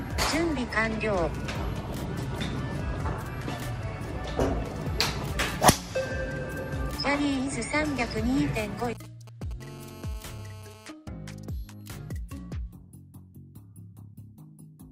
準備完了キャリーイズ302.5